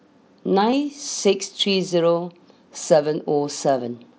nine six three zero seven O seven